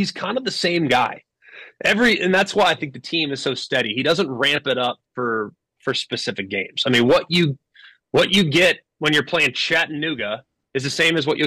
kind of the same guy every and that's why I think the team is so steady. He doesn't ramp it up for for specific games. I mean, what you what you get when you're playing Chattanooga is the same as what you'll